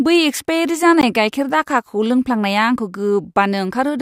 बै एक्सपायेरि जानाय गाइखेर दाखाखौ लोंफ्लांनाया आंखौ गोबानो ओंखारहोदोंमोन।